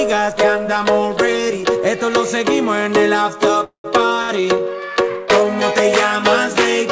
el after party. ¿Cómo te llamas, baby?